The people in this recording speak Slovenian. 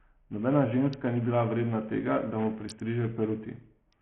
Nobena ženska ni bila vredna tega, da mu pristriže peruti.